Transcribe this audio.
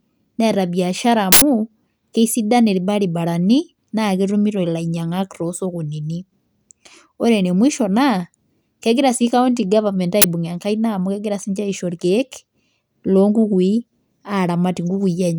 ,naa ketaa biashara amu kisidan irbaribarani naa ketumito lainyangak toosokonini .Ore ene musho naa kegira sii county government aibung enkaina amu kegira siininche aisho irkeek loonkukui aramat nkukui